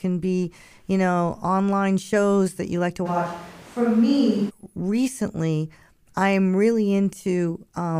can be, you know, online shows that you like to watch. For me, recently, I am really into um,